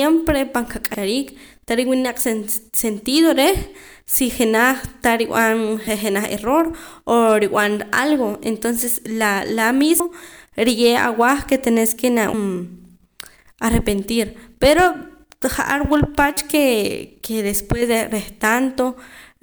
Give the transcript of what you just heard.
siempre pan qak'achariik tah riwii' naq sen sentido reh si jenaj tah rib'an je' jenaj error o rib'an algo entonces laa' laa' mismo riye' awah ke tenés ke na arrepentir pero ja'ar wul pach ke ke después reh tanto